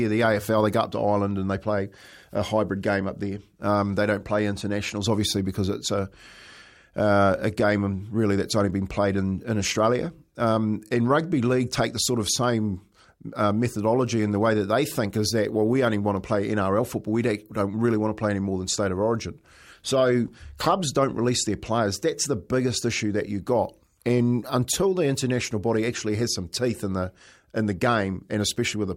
the AFL they go up to Ireland and they play a hybrid game up there. Um, they don't play internationals, obviously, because it's a uh, a game really that's only been played in in Australia. Um, and rugby league take the sort of same uh, methodology and the way that they think is that well we only want to play NRL football we don't really want to play any more than state of origin so clubs don't release their players. That's the biggest issue that you got. And until the international body actually has some teeth in the in the game, and especially with the